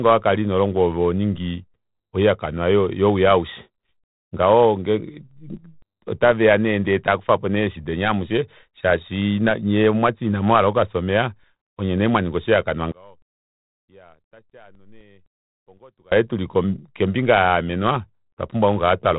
owakala inolongwa oove honingi oihakanwa yowii aushe ngaho otaveya nee ndee takufapo nee eshi deni amushe shaashi nyee omwati ina muhala okukafya omeva onye nee mwaningwa oshihakanwa ngaho iyaa otashiti hano nee opo ngoo tukale tuli kombinga ya amenwa otwa pumbwa okukala